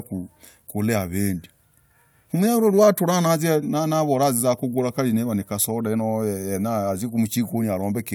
kumulorah avendii myai huyuu, natrah azieku kugulah kasoda,